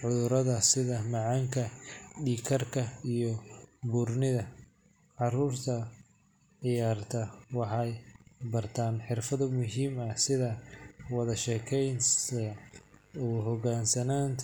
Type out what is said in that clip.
cudurrada sida macaanka, dhiig karka, iyo buurnida. Carruurta ciyaarta waxay bartaan xirfado muhiim ah sida wada shaqaynta, u hoggaansanaanta